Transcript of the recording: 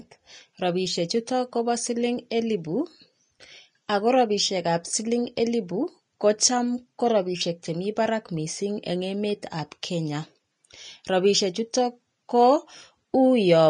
Robisiechutok kobo siling elepu ako robisiek ap siling elepu ko cham ko robisiek chemi barak mising eng emeetap Kenya. Robisiechutok ko uuyo